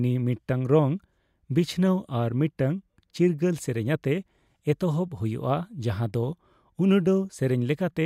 ᱢᱤᱫᱴᱟᱝ ᱨᱚᱝ ᱵᱤᱪᱷᱟᱱᱟᱹᱣ ᱟᱨ ᱢᱤᱫᱴᱟᱝ ᱪᱤᱨᱜᱟᱹᱞ ᱥᱮᱨᱮᱧ ᱟᱛᱮ ᱮᱛᱚᱦᱚᱵ ᱦᱩᱭᱩᱜᱼᱟ ᱡᱟᱦᱟᱸᱫᱚ ᱩᱱᱩᱰᱟᱹᱣ ᱥᱮᱨᱮᱧ ᱞᱮᱠᱟᱛᱮ